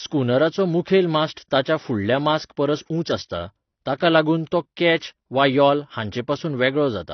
स्कूनराचो मुखेल मास्ट ताच्या फुडल्या मास्ट परस उंच आसता, ताका लागून तो केच वा यॉल हांचे पसून वेगळो जाता.